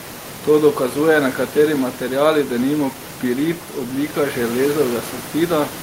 To dokazujejo nekateri materiali, denimo pirit, oblika železovega sulfida.